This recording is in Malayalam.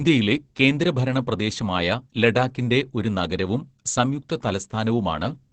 ഇന്ത്യയിലെ കേന്ദ്രഭരണ പ്രദേശമായ ലഡാക്കിന്റെ ഒരു നഗരവും സംയുക്ത തലസ്ഥാനവുമാണ്